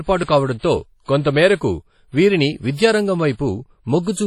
ఏర్పాటు కావడంతో కొంత మేరకు వీరిని విద్యారంగం వెైపు మొగ్గు